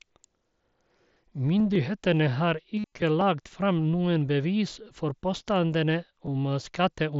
Myndighetene har ikke lagt fram noen bevis for påstandene om